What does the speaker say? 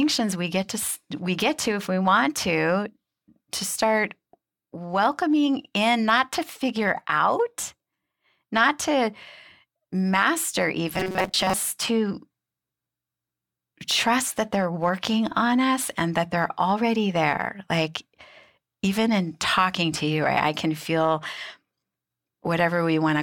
we get to we get to if we want to to start welcoming in, not to figure out, not to master even, but just to trust that they're working on us and that they're already there. Like, even in talking to you, right, I can feel whatever we want to